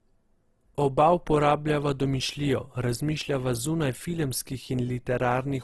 Oba uporabljava domišljijo, razmišljava zunaj filmskih in literarnih